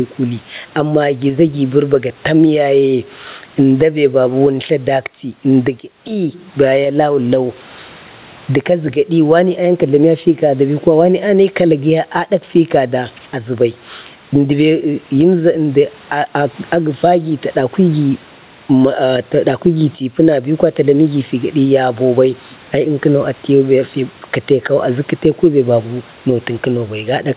kuli. amma giʒa gi tərba gatam yaye əndabeto wuntla dakchi, əmda gadi i da ya laulau də kəʒa gadi wane ayan kajlamiya fi kada bikwaya ayan kalagiya idak fi kada, aʒubai. ʒmdibe yinʒa ah a gəfagi ta dawhigi chibəna bikwaya ta jlamigi figadi ya baubai ai ənkənau atiyau fi bai kətekau naitu ənkano bai